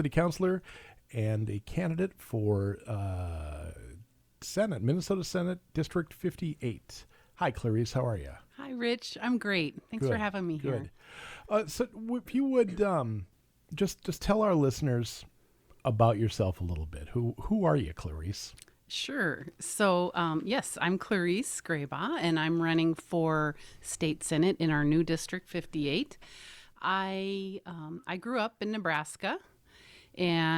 Councilor and a candidate for uh, Senate, Minnesota Senate District 58. Hi, Clarice. How are you? Hi, Rich. I'm great. Thanks Good. for having me Good. here. Uh, so, if you would um, just just tell our listeners about yourself a little bit. Who who are you, Clarice? Sure. So, um, yes, I'm Clarice Grabau, and I'm running for state senate in our new district 58. I um, I grew up in Nebraska, and